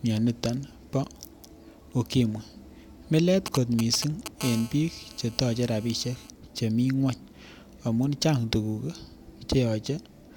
mioniton bo Ukimwi, milet kot missing' en bik cheyoche rabishek chemii ngwony amun cheang' tukuk cheyoche